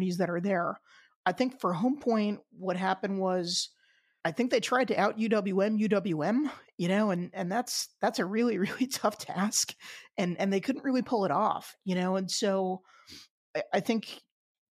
that are there. I think for HomePoint, what happened was I think they tried to out UWM UWM, you know, and and that's that's a really really tough task, and and they couldn't really pull it off, you know, and so I, I think